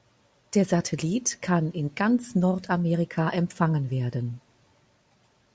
Der Satellit kann in ganz Nordamerika empfangen werden.